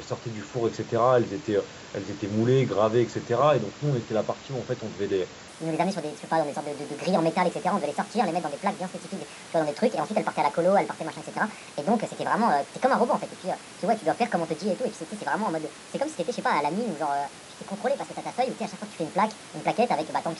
sortaient du four, etc. Elles étaient, euh, elles étaient moulées, gravées, etc. Et donc, nous, on était la partie où, en fait, on devait les... Ils nous les amenaient sur des, je sais pas, dans des sortes de, de, de grilles en métal, etc. On devait les sortir, les mettre dans des plaques bien spécifiques, tu vois, dans des trucs. Et ensuite, elles partaient à la colo, elles partaient machin, etc. Et donc, c'était vraiment... euh, t'es comme un robot, en fait. Et puis, euh, puis ouais, tu dois faire comme on te dit et tout. Et puis, c'est- tu sais, c'est vraiment en mode... C'est comme si t'étais, je sais pas, à la mine ou genre, euh, puis que t'es contrôlé parce que t'as ta feuille où tu sais, à chaque fois que tu fais une plaque, une plaquette avec bah, tant de